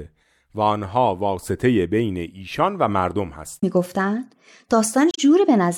و آنها واسطه بین ایشان و مردم هستند میگفتند داستانشون جوری به نظر